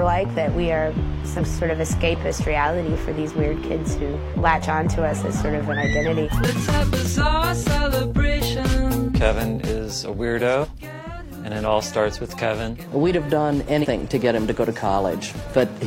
like that we are some sort of escapist reality for these weird kids who latch onto us as sort of an identity. Kevin is a weirdo and it all starts with Kevin. We'd have done anything to get him to go to college, but